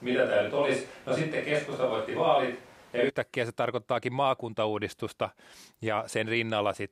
mitä tämä nyt olisi. No sitten keskusta voitti vaalit ja yhtäkkiä se tarkoittaakin maakuntauudistusta ja sen rinnalla sitten